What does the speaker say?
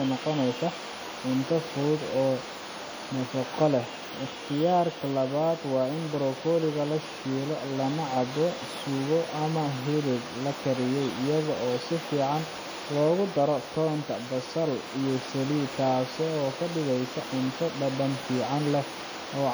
noqonaysa cunto fudud oo nafaqo leh ikhtiyaarka labaad waa in brokoli la shiilo lana la cabo suugo ama hilib la kariyey iyadoo si fiican loogu daro toonta, basal, iyo saliid yar taasoo ka dhigaysa cunto dhadhan fiican leh oo